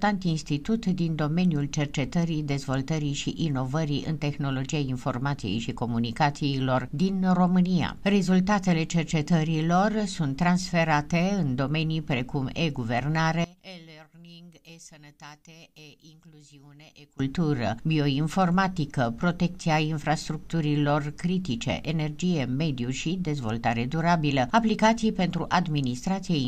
institut din domeniul cercetării, dezvoltării și inovării în tehnologia informației și comunicațiilor din România. Rezultatele cercetărilor sunt transferate în domenii precum e-guvernare, e-learning, e-sănătate, sănătate, e-incluziune, e-cultură, bioinformatică, protecția infrastructurilor critice, energie, mediu și dezvoltare durabilă, aplicații pentru administrație,